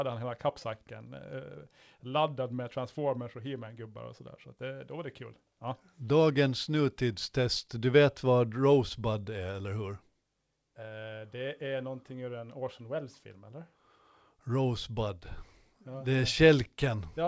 hade han hela kappsacken eh, laddad med Transformers och He-Man-gubbar och sådär. Så, det, då var det kul. Ja. Dagens nutidstest, du vet vad Rosebud är, eller hur? Eh, det är någonting ur en Orson Welles-film, eller? Rosebud. det är kälken. Ja,